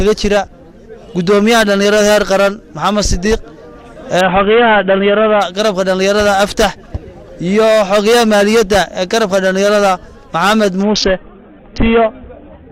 kaga jira guddoomiyaha dhallinyarada heer qaran maxamed sidiiq xogeyaha dhallinyarada garabka dhallinyarada aftax iyo xogeyaha maaliyadda ee garabka dhallinyarada maxamed muuse tiyo